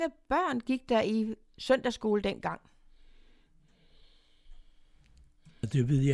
børn gik der i søndagsskole dengang? Det ved jeg